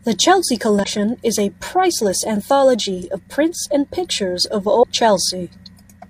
The Chelsea Collection is a priceless anthology of prints and pictures of old Chelsea.